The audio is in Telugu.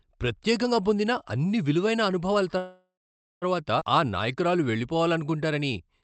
ప్రత్యేకంగా పొందిన అన్ని విలువైన అనుభవాల తరువాత, ఆ నాయకురాలు వెళ్లిపోవాలనుకుంటారని